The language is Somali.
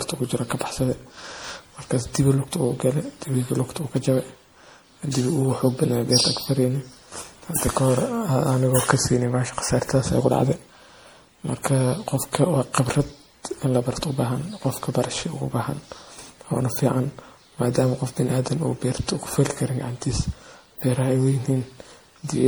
ugujiro kabaxsadhe dibiga lugtuu ugale dibiga lugtuu kajabe dubiga uu xoog badnaa bertaa aan kufaleyne hada kahor anii kaseynin bahasha qasaartadhas ayaa igudacde marka qofka waa qibradin labarto ubaahan qofka barasha ubaahan oona fiican madam qofka biniadamka uu berta uu kufali karin gacantis beeraha ey waweynihin